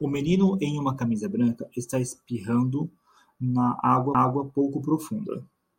Um menino em uma camisa branca está espirrando na água pouco profunda.